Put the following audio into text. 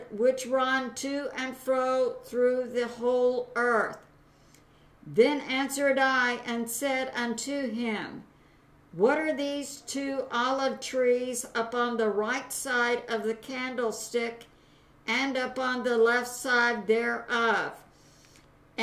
which run to and fro through the whole earth. Then answered I and said unto him, what are these two olive trees up on the right side of the candlestick and up on the left side thereof?